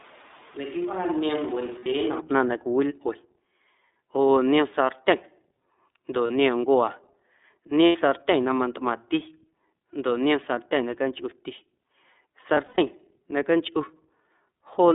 Naquiiꞌ wꞌaa niom wendyee nnom ꞌnaⁿ na cwiwilꞌue oo niom sartyeⁿ ndoꞌ niom ncuaa niom sartyeⁿ na mantꞌmaⁿti ndoꞌ niom sartyeⁿ na canchꞌuti, sartyeⁿ na canchꞌu joonaꞌ